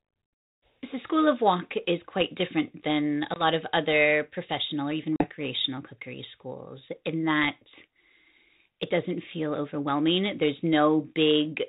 So, School of Wok is quite different than a lot of other professional or even recreational cookery schools in that it doesn't feel overwhelming. There's no big,